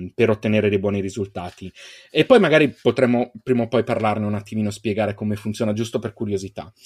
per ottenere dei buoni risultati. E poi magari potremmo prima o poi parlarne un attimino, spiegare come funziona, giusto per curiosità.